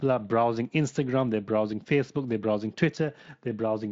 are browsing Instagram, they're browsing Facebook, they're browsing Twitter, they're browsing